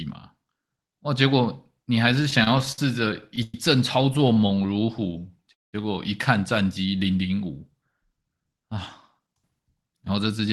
嘛？哇！结果你还是想要试着一阵操作猛如虎。结果一看战机零零五啊，然后这之